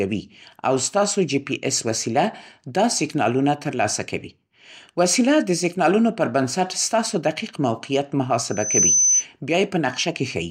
لیږدوي، او ستاسو جي پي اِس وسیله دا سیګنالونه ترلاسه کوي. وسیله د سیګنالونو پر بنسټ ستاسو دقیق موقعیت محاسبه کوي، بیا یې په نقشه کې ښیي.